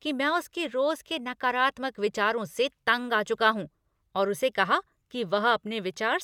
कि मैं उसके रोज के नकारात्मक विचारों से तंग आ चुका हूँ और उसे कहा कि वह अपने विचार